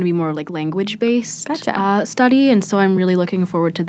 to be more like language based gotcha. uh, study. And so I'm really looking forward to